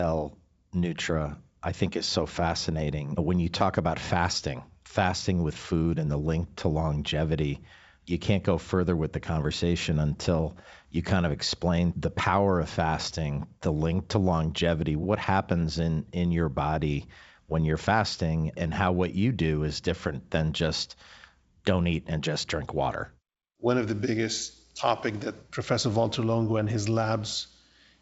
L Nutra, I think, is so fascinating. When you talk about fasting, fasting with food and the link to longevity, you can't go further with the conversation until you kind of explain the power of fasting, the link to longevity, what happens in, in your body when you're fasting, and how what you do is different than just don't eat and just drink water. One of the biggest topic that Professor Walter Longo and his labs